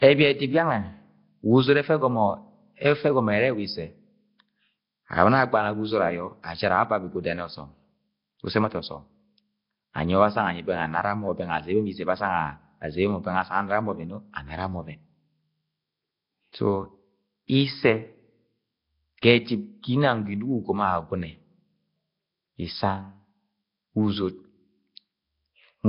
ẹb ẹdip gange wa uzod ẹfẹ ẹgọmo̱ ẹrẹ ẹwa isse abani ye agband ga uzod ayọ ajat awa abani ga udẹni ọsọm, ga usoẹmmetu ọsọm anyi be asang anyi bẹng anaramọ bẹng asang anara mọ ọvẹn. anara mọ oven. So issẹ ge edip ginang ga inuk ugom Agwagume isang uzod